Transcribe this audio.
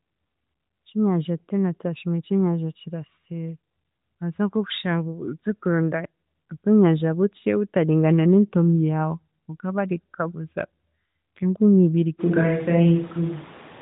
ekyenyanja twena turakimanya ekyenyanja kiraseera, oraza nkokushanga oze kuronda obwenyanja bukye butaringana n'entomi yaawe konka bari kukaguza nk'enkumi ibiri kugaruza ahiiguru,